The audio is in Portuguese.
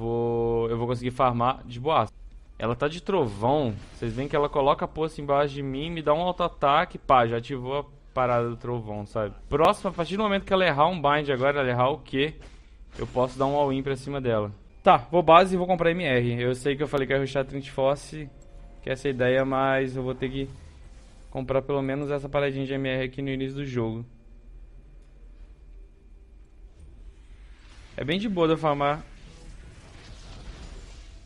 vou. Eu vou conseguir farmar de boa. Ela tá de trovão. Vocês veem que ela coloca a poça embaixo de mim, me dá um auto-ataque, pá, já ativou a parada do trovão, sabe? Próxima, a partir do momento que ela errar um bind agora, ela errar o que? eu posso dar um all-in pra cima dela. Tá, vou base e vou comprar MR. Eu sei que eu falei que ia rushar Trint Force, que é essa ideia, mas eu vou ter que comprar pelo menos essa paradinha de MR aqui no início do jogo. É bem de boa de eu farmar